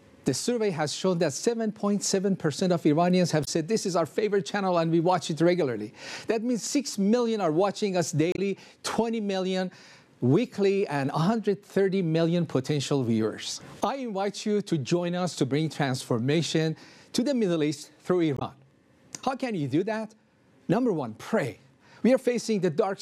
the survey has shown that 7.7% of Iranians have said this is our favorite channel and we watch it regularly. That means 6 million are watching us daily, 20 million weekly and 130 million potential viewers. I invite you to join us to bring transformation to the Middle East through Iran. How can you do that? Number one, pray. We are facing the dark